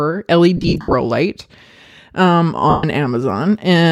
LED grow light um, on Amazon. And